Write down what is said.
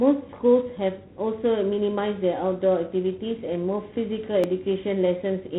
most schools have also minimised their outdoor activities and moved physical education lessons